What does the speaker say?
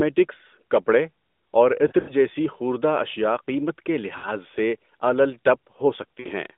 Cosmetics, کپڑے، اور عطر جیسی خوردہ اشیاء قیمت کے لحاظ سے الل ٹپ ہو سکتی ہیں۔